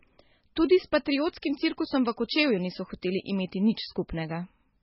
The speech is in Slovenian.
Tudi s patriotskim cirkusom v Kočevju niso hoteli imeti nič skupnega.